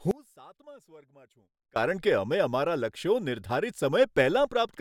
હું કારણ કે અમે અમારા લક્ષ્યો નિર્ધારિત સમય પહેલાં પ્રાપ્ત